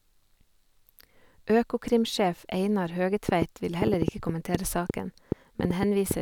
Økokrim-sjef Einar Høgetveit vil heller ikke kommentere saken, men henviser